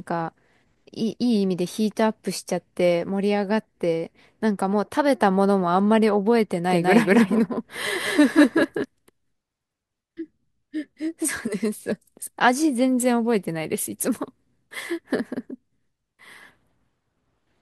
んか、いい、いい意味でヒートアップしちゃって盛り上がって、なんかもう食べたものもあんまり覚えてないぐらいの そうです、そうです。味全然覚えてないです、いつも。